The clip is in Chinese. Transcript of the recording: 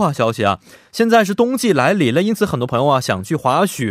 化消息啊，现在是冬季来临了，因此很多朋友啊想去滑雪，